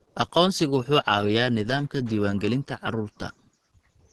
Aqoonsigu wuxuu caawiyaa nidaamka diiwaangelinta carruurta.